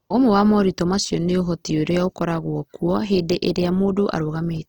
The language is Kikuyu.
Ũmwe wa moritũ macio nĩ Ũhoti ũrĩa ũkoragwo kuo hĩndĩ ĩrĩa mũndũ arũgamĩte.